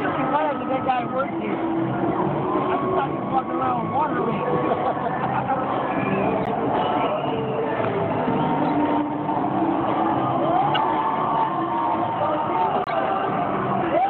really glad that that guy worked here. I just thought he was walking around with water